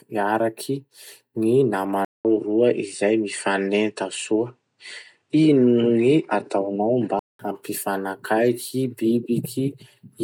iaraky gny namanao roa izay mifanenta soa. Ino gny ataonao mba hampifanakaiky bibiky